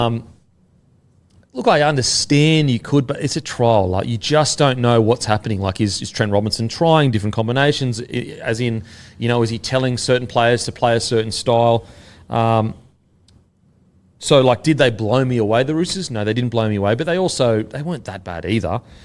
Look, I understand you could, but it's a trial. Like you just don't know what's happening. Like is, is Trent Robinson trying different combinations? As in, you know, is he telling certain players to play a certain style? Um, so, like, did they blow me away, the Roosters? No, they didn't blow me away, but they also they weren't that bad either.